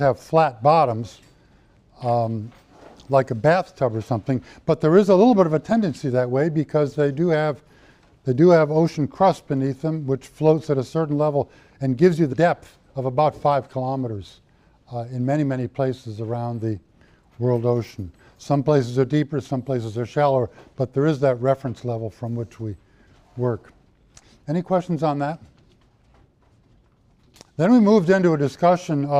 have flat bottoms, um, like a bathtub or something. But there is a little bit of a tendency that way because they do have they do have ocean crust beneath them, which floats at a certain level and gives you the depth of about five kilometers uh, in many, many places around the world ocean. Some places are deeper, some places are shallower, but there is that reference level from which we work. Any questions on that? Then we moved into a discussion